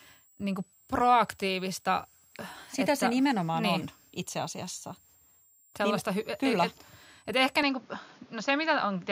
niinku proaktiivista. Sitä että, se nimenomaan niin, on itse asiassa. Sellaista niin, hy- Kyllä. Et, et ehkä niinku, no se, mitä on